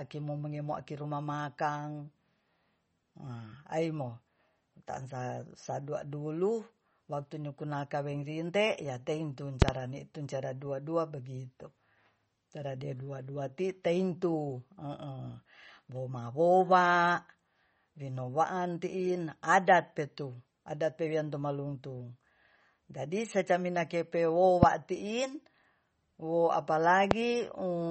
akimo-akimo ngemo rumah makang a aimo taansa sadua dulu waktunyu kunakan werinte yateintu carane cara dua-dua begitu carade dua-dua ti teingtu ha a momawowa yeno waan tiin adat petu adat pewian tumaluntung jadi secaminakepewoa tiin wo apalagi